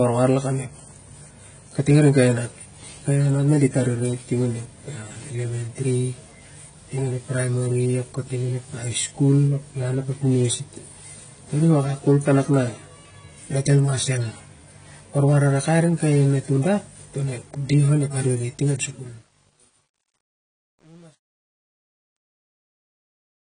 warwar kating arin kai nanat na dit arere ting onep lnm3 ting onep primary ap kating onep high school ap ep university, tari wakak kol na da el mas warwar rarakai kating arin kai nanatun dat onep deh onep arere ting onep sukul, ep fanat el mas